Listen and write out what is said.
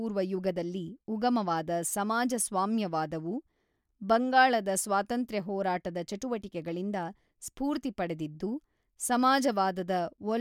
ಯುಗದಲ್ಲಿ ಉಗಮವಾದ ಸಮಾಜ ಸ್ವಾಮ್ಯವಾದವು ಬಂಗಾಳದ ಸ್ವಾತಂತ್ರ್ಯ ಹೋರಾಟದ ಚಟುವಟಿಕೆಗಳಿಂದ ಸ್ಫೂರ್ತಿ ಪಡೆದಿದ್ದು ಸಮಾಜವಾದದ